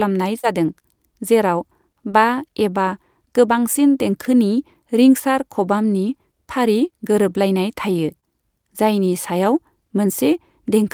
खालामनाय जादों, जेराव बा एबा गोबांसिन देंखोनि रिंसार खबामनि फारि गोरोबलायनाय थायो, जायनि सायाव मोनसे